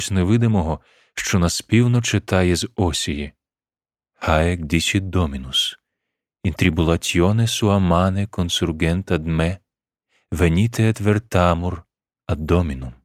невидимого, що наспівно читає з осії Хаек дісіт домінус in tribulatione sua mane consurgent ad me, venite et vertamur ad Dominum.